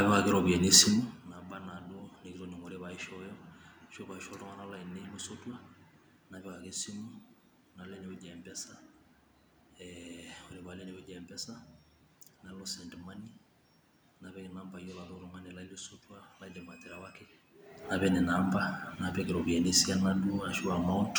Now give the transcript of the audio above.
kapik ake ropiyiani esimu naaba anaa duo enikitoningore pee aisho, iltunganak lainei lesotua. napik ake esimu nalo eneweji Empesa, eee ore pee alo eneweji empesa, nalo send money napik inampayi ele tungani lai le sotua, naidim aterewaki napik inena amba napi iropiyiani esiana duo ashu amount